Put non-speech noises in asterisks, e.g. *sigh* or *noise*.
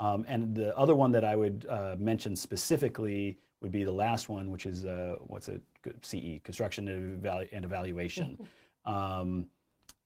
Um, and the other one that I would uh, mention specifically would be the last one, which is uh, what's it? CE, construction and, evalu- and evaluation. *laughs* um,